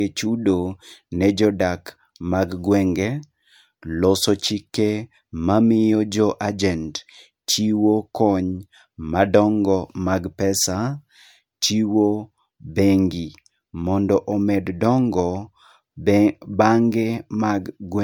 chudo ne jodak mag gwenge, loso chike mamio jo agent chiwo kony madongo mag pesa, chiwo bengi mondo omed dongo be bange mag